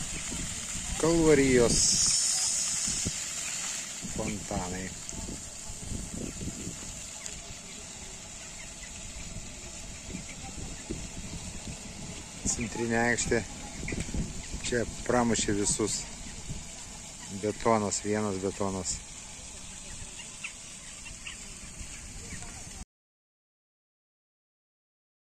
kalvarijos fontanai. Centrinė aikštė čia pramušė visus betonas, vienas betonas.